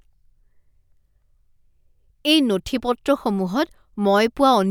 এই নথিপত্ৰসমূহত মই পোৱা